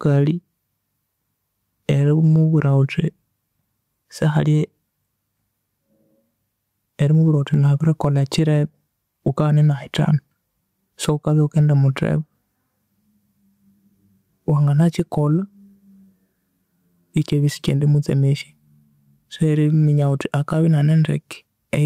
omukalhi erimubwira ghuthi nabirikolha erimubwira ghuthi sahalhi, erimubwira ghuthi wabirikolha kirebe ghukabana inahithana so ghukabya eghukendimutbeba wanganakikolha ekyabya isikyendimutsemesya so eriminya ghuthi akabya inanendeke